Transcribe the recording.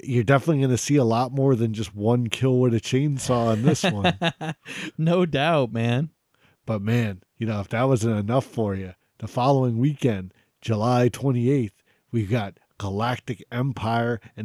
you're definitely going to see a lot more than just one kill with a chainsaw in this one. no doubt, man. But man, you know, if that wasn't enough for you, the following weekend, July 28th, we've got Galactic Empire and